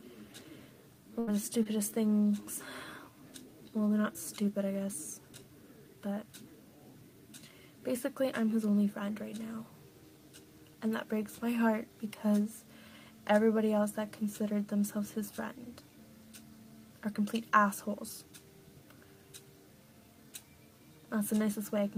over the stupidest things. Well, they're not stupid, I guess, but basically, I'm his only friend right now. And that breaks my heart because everybody else that considered themselves his friend are complete assholes. That's the nicest way I can